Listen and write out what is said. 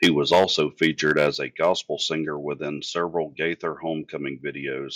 He was also featured as a gospel singer within several Gaither Homecoming videos.